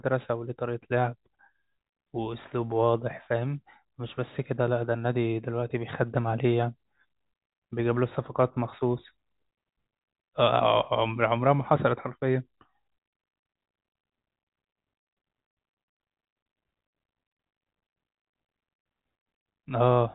مدرسة وليه طريقة لعب وأسلوب واضح فاهم مش بس كده لا ده النادي دلوقتي بيخدم عليه يعني بيجيب له صفقات مخصوص آه، آه، آه، آه، عمر عمرها ما حصلت حرفيا اه